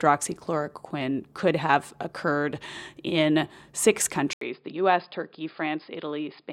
hydroxychloroquine could have occurred in six countries the US, Turkey, France, Italy,